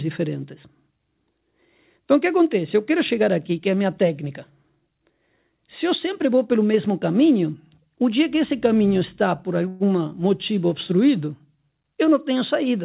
diferentes. Então, o que acontece? Eu quero chegar aqui, que é a minha técnica. Se eu sempre vou pelo mesmo caminho, o dia que esse caminho está, por algum motivo, obstruído, eu não tenho saída,